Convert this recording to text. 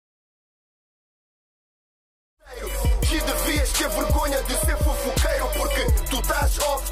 porquê que fazes figuras tristes o tempo inteiro? De devias ter vergonha de ser fofoqueiro porque tu estás off